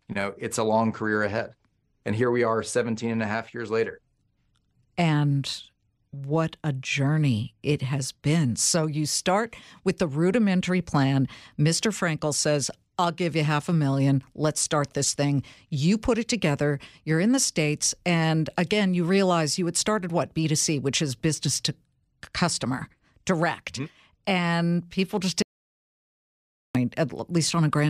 you know, it's a long career ahead. And here we are 17 and a half years later. And what a journey it has been. So you start with the rudimentary plan. Mr. Frankel says, I'll give you half a million. Let's start this thing. You put it together. You're in the States. And again, you realize you had started what? B2C, which is business to customer direct. Mm-hmm. And people just didn't point, at least on a grander